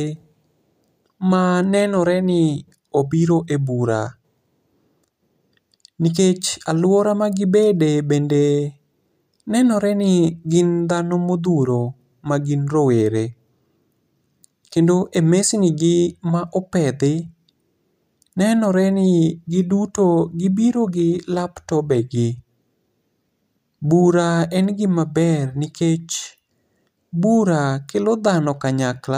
manenore ni obiro e bura. Nikech alwora magibede bende nenore ni gin dhano modhuro magin rowere. Kendo e mesni gi ma opedhi, nenore ni giduto, gibiro gi laptop e gi. Bura en gima ber nikech bura kelo dhano kanyakla.